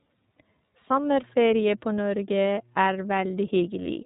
Sommerferie på Norge er veldig hyggelig.